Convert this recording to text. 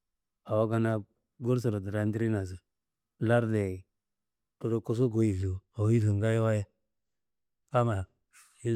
awo kanaa gursuro dradirnaso, lardayi tudu kossu goyiso, awoyiso ngaayowaye